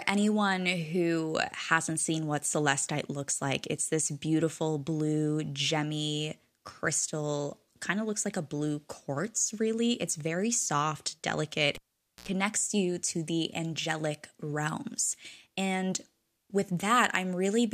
anyone who hasn't seen what celestite looks like, it's this beautiful blue, gemmy crystal kind of looks like a blue quartz, really. It's very soft, delicate. connects you to the angelic realms. And with that, I'm really